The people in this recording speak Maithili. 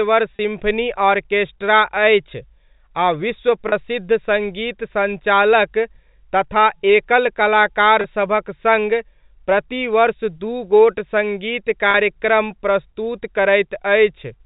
सिम्फनी ऑर्केस्ट्रा अछि आ विश्व प्रसिद्ध सङ्गीत सञ्चालक तथा एकल कलाकार सभक सङ्ग प्रति वर्ष दू गोट सङ्गीत कार्यक्रम प्रस्तुत करैत अछि।